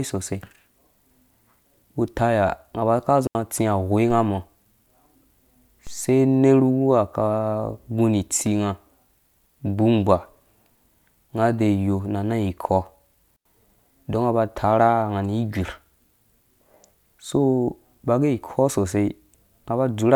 sosai, utai ha unga aba kaza atsi awoi nga umɔ̃ usei umer. wua aka gani itsinga, ugbumgba, unga adɛɛ ayok na anang ikɔ udon unga aba atara nga, unga ani igwir. so abage ikɔ sosai, aba azura